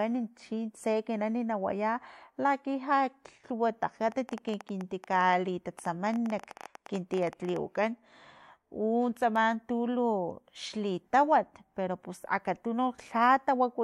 chintse ekinan na waya laki ja lhuwa tajatat kinki kali tsaman kin tietliwkan u tsama tulu xlitawat pero pus akatunu lha tawakutuni